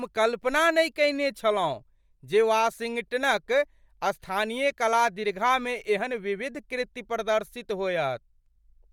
कल्पना नहि कयने छलहुँ जे वाशिंगटनक स्थानीय कला दीर्घा मे एहन विविध कृति प्रदर्शित होयत।